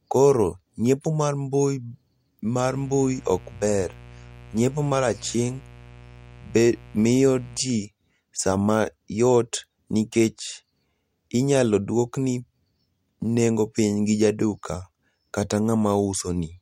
Koro nyiepo mar mbui mar mbui ok ber. Nyiepo mar aching' be miyo ti sama yot nikech inyalo duokni nengo piny gi jaduka kata ng'ama uso ni.